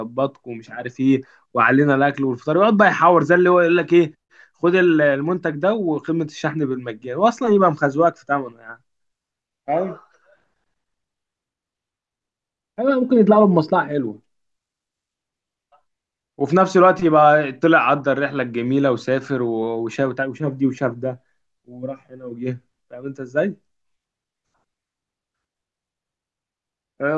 ومظبطكم ومش عارف ايه وعلينا الاكل والفطار يقعد بقى يحور زي اللي هو يقول لك ايه خد ال- المنتج ده وقيمه الشحن بالمجان واصلا يبقى مخزوقك في ثمنه يعني فاهم أيوة، ممكن يطلع له بمصلحه حلوه وفي نفس الوقت يبقى طلع عدى الرحله الجميله وسافر و- وشاف وشاف دي وشاف ده وراح هنا وجه فاهم انت ازاي؟ أه،